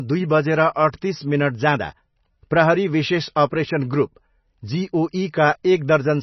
दुई बजेर अठतिस मिनट जाँदा प्रहरी विशेष अपरेसन ग्रुप, जिओईका एक दर्जन